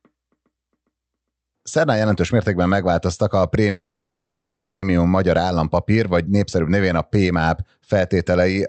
Szerdán jelentős mértékben megváltoztak a prémium magyar állampapír, vagy népszerűbb nevén a PMAP feltételei